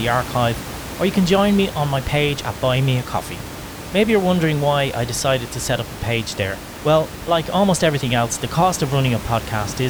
archive or you can join me on my page at Buy Me a Coffee. Maybe you're wondering why I decided to set up a page there. Well, like almost everything else, the cost of running a podcast is